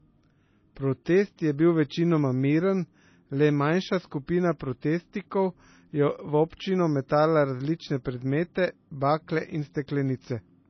Protest je bil večinoma miren, le manjša skupina protestnikov je v občino metala različne predmete, bakle in steklenice.